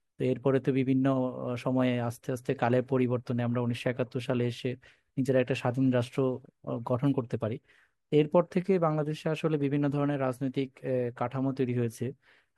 তো এরপরে তো বিভিন্ন আহ, সময়ে আস্তে আস্তে কালের পরিবর্তনে আমরা উনিশশো একাত্তর সালে এসে নিজেরা একটা স্বাধীন রাষ্ট্র আহ, গঠন করতে পারি এরপর থেকে বাংলাদেশে আসলে বিভিন্ন ধরনের রাজনৈতিক আহ, কাঠামো তৈরি হয়েছে